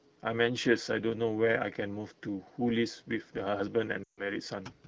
I'm anxious I don't know where I can move to who lives with her husband and son